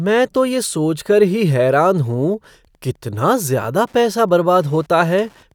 मैं तो ये सोच कर ही हैरान हूँ कितना ज़्यादा पैसा बर्बाद होता है